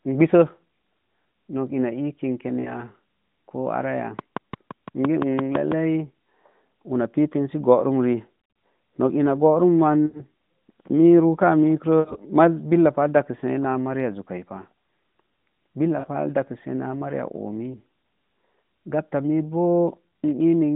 gbəssə, nok ina i kinken ko araya, ko araya, menge n lailai, una pi pen sə goorum rii nok ina gorum man, mii ru kaa mi ree ma, billa pal dakəsee naa mari zukai pah, billa pal dak se naa mari ya omii, gabta mii boo me i mange